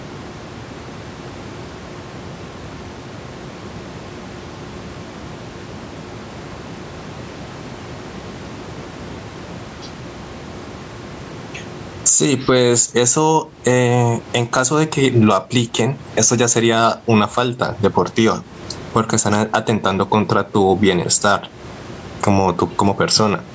Sí, pues eso, eh, en caso de que lo apliquen, eso ya sería una falta deportiva, porque están a- atentando contra tu bienestar como tú, como persona.